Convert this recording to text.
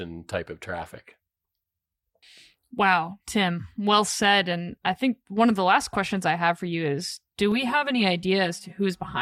type of traffic. Wow, Tim, well said. And I think one of the last questions I have for you is do we have any idea as to who's behind